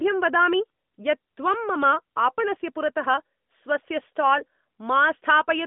तुभ्यं वदामि यत् त्वं मम आपणस्य पुरतः स्वस्य स्टाल् मा स्थापयतु